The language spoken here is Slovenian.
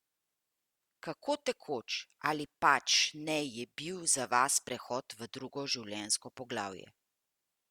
Kako tekoč ali pač ne je bil za vas prehod v drugo življenjsko poglavje?